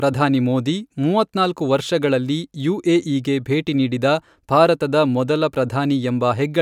ಪ್ರಧಾನಿ ಮೋದಿ, ಮೂವತ್ನಾಲ್ಕು ವರ್ಷಗಳಲ್ಲಿ ಯುಎಇಗೆ ಭೇಟಿ ನೀಡಿದ ಭಾರತದ ಮೊದಲ ಪ್ರಧಾನಿ ಎಂಬ